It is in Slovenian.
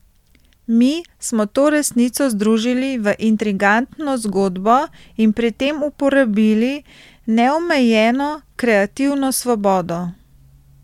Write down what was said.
Mi smo to resnico združili v intrigantno zgodbo in pri tem uporabili neomejeno kreativno svobodo.